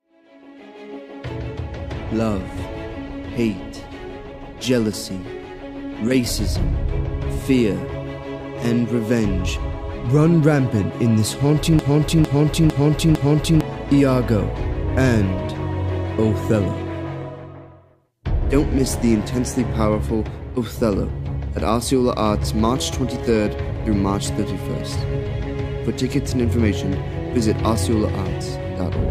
love, hate, jealousy, racism, fear, and revenge run rampant in this haunting Iago, and Othello. Don't miss the intensely powerful Othello at Osceola Arts March 23rd through March 31st. For tickets and information, visit osceolaarts.org.